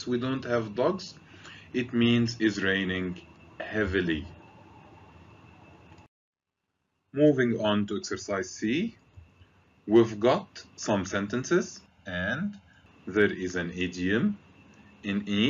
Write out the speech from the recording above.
we don't have dogs. It means it's raining heavily. Moving on to exercise C. We've got some sentences and there is an idiom in